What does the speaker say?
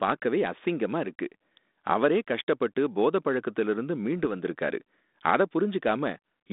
பாக்கவே அசிங்கமா இருக்கு. அவரே கஷ்டப்பட்டு போத பழக்கத்துல இருந்து மீண்டு வந்துருக்காரு. அத புரிஞ்சுக்காம